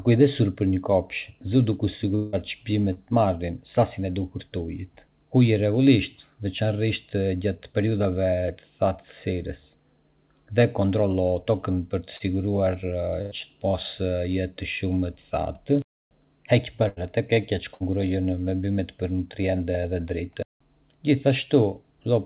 kujdesur për një kopsh, Zë duke u siguruar që bimët të marrin sasinë e duhur të ujit. Ujiti rregullisht, veçanërisht gjatë periudhave të thatësirës, dhe kontrollo tokën për të siguruar që të mos jetë shumë e thatë. Heq barërat e këqija që konkurrojnë me bimët për nutrientë dhe dritë. Gjithashtu,